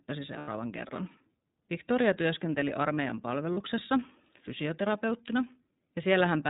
hyppäsi seuraavan kerran. Victoria työskenteli armeijan palveluksessa fysioterapeuttina, ja siellä hän